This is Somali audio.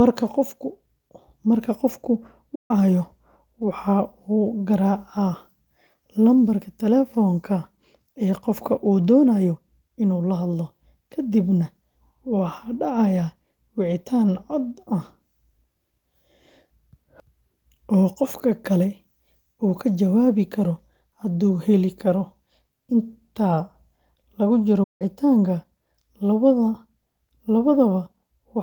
Marka qofku wacayo, waxa uu garaacaa lambarka telefoonka ee qofka uu doonayo inuu la hadlo, ka dibna waxaa dhacaya wicitaan cod ah oo qofka kale uu ka jawaabi karo hadduu heli karo. Inta lagu jiro wicitaanka, labadaba